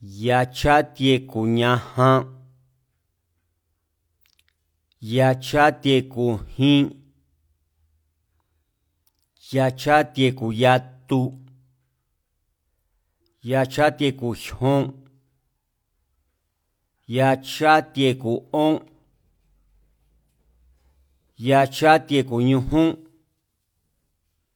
yachátie ku̱ ñajan, yachátie ku̱ jin, yachátie ku̱ yatu, yachátie ku̱ jyon, yachátie ku̱ ón, yachátie ku̱ ñujún,